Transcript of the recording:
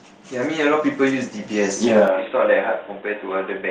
okay I mean a lot of people use d_b_s so it's not that hard compared to other bank